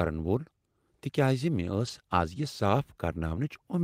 کرن وول تکیاز مےٚ ٲس آز یِہ صاف کرناونٕچ